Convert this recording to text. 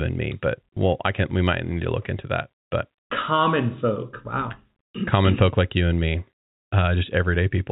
and me. But well, I can. not We might need to look into that. But common folk. Wow. Common folk like you and me, uh, just everyday people.